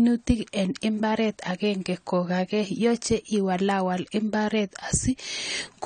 minutik imbaret agenge kokakee. yoche iwaliwal imbaret asikobos